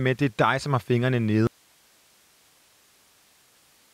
med, det er dig, som har fingrene nede jo